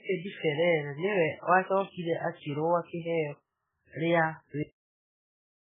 David Ferrer nĩwe wacokire akĩrũa kĩheo rĩa Swedish